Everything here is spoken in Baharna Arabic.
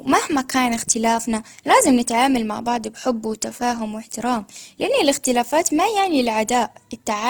مهما كان إختلافنا لازم نتعامل مع بعض بحب وتفاهم وإحترام، لإن الإختلافات ما يعني العداء بالتعاون،